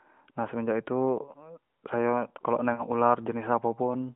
Nah semenjak itu sayo kalo nengok ular jenis apo pun,